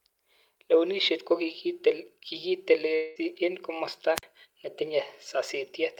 Lewenishet ko kikitelesin en komostan netinye sasitiet.